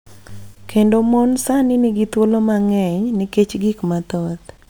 Kendo mon sani nigi thuolo mang�eny nikech gik mathoth.